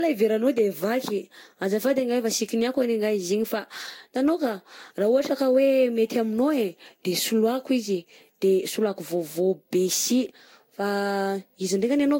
lay veranao de vaky! _x000D_ Azafady anahy fa sy kinihako anie ngahy izy igny, hitanao ka raha ohatra ka hoe mety aminao e de soloako izy de soloako vaovao be sy fa izy ndraikany enao